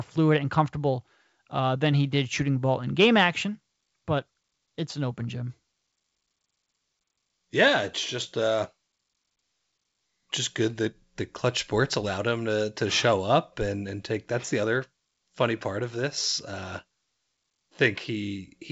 fluid and comfortable uh, than he did shooting ball in game action. But it's an open gym. Yeah, it's just uh, just good that the Klutch sports allowed him to to show up and and take. That's the other funny part of this. Uh, think he he